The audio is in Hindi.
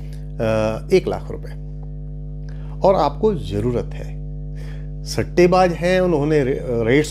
एक लाख रुपए और आपको ज़रूरत है सट्टेबाज हैं उन्होंने रेट्स